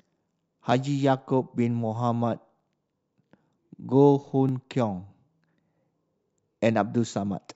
Haji Ya'acob Bin Mohamed Goh Hood Keng and Abdul Samad